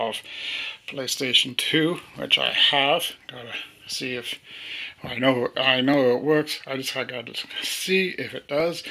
of PlayStation 2, which I have. Gotta see if I know I know it works. I just I gotta see if it does.